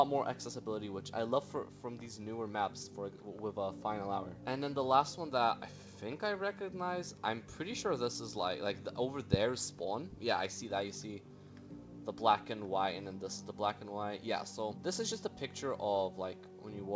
more accessibility, which I love for, from these newer maps for with a uh, Final Hour. And then the last one that I think I recognize, I'm pretty sure this is like like the, over there is Spawn. Yeah, I see that. You see the black and white, and then this is the black and white. Yeah, so this is just a picture of like when you